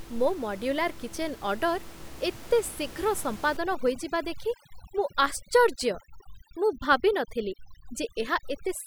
ମୋ modular kitchen order ଏତେ ଶୀଘ୍ର ସମ୍ପାଦନ ହୋଇଯିବା ଦେଖି ମୁଁ ଆଶ୍ଚର୍ଯ୍ୟ। ମୁଁ ଭାବି ନଥିଲି ଯେ ଏହା ଏତେ